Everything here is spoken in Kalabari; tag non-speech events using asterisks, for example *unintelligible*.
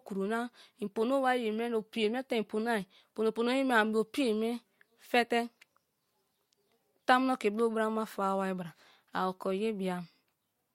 okuro na, in powowai ye mena *unintelligible* pono pono ye me ani be opiye me fe̠ te̠ tamuno ke bio brama tawa bra a okoye bia.